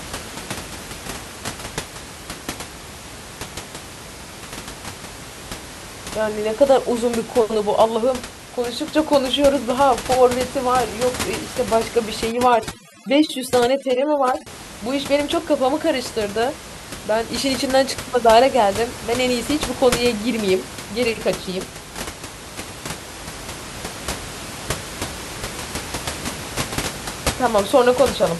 Yani ne kadar uzun bir konu bu Allah'ım. Konuştukça konuşuyoruz daha forveti var yok e, işte başka bir şeyi var. 500 tane terimi var. Bu iş benim çok kafamı karıştırdı. Ben işin içinden çıkmaz hale geldim. Ben en iyisi hiç bu konuya girmeyeyim. Geri kaçayım. Tamam sonra konuşalım.